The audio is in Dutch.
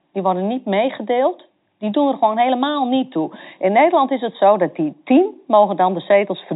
Die worden niet meegedeeld, die doen er gewoon helemaal niet toe. In Nederland is het zo dat die 10 mogen dan de zetels